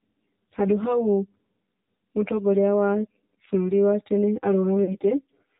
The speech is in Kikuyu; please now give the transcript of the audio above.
handũ hau mũtongoria wa bũrũri wa tene arũgamĩte